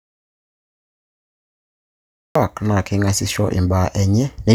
loorkituak naa keng'ashisho imbaa enye